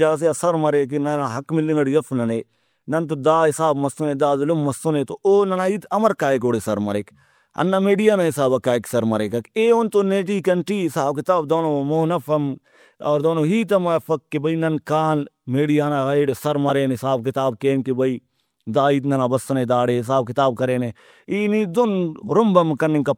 جاگہ سے آ سر مرے کہ ننا حق ملنگ ٹی اف ننے نن تو دا حساب مسُنے دا ظلم مسُنے تو او ننا ہیت امر کائک اوڑے سر مریک۔ ہندا میڈیا نا حسابا کائک سر مریکک۔ ایہن تو نے ٹی کن ٹی حساب کتاب دُہنو مون اف ہم اور دہنو ہیت ہم افک کہ بھئی نن کان میڈیا نا ایڑے سر مرین حساب کتاب کین کہ بھئی دا ہیت ننا بسُنے داڑے حساب کتاب کرینے ای نی دُہن رُمب ہم کننگ